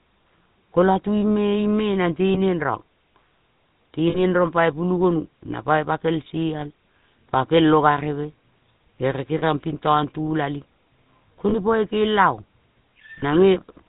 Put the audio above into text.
ko latu imeime nangte niengrong. Te niengrong poi pulu gonu ka poi pakelseeol, pakel, ongarebe ere ken ong ping tong tulaling, kone poi kelaong nange